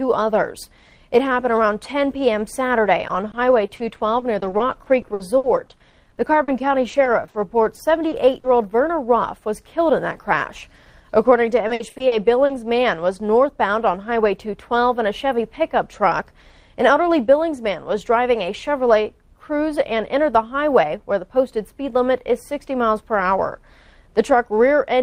two others. It happened around 10 p.m. Saturday on Highway 212 near the Rock Creek Resort. The Carbon County Sheriff reports 78-year-old Verna Ruff was killed in that crash. According to MHP, a Billings man was northbound on Highway 212 in a Chevy pickup truck. An elderly Billings man was driving a Chevrolet Cruze and entered the highway where the posted speed limit is 60 miles per hour. The truck rear-ended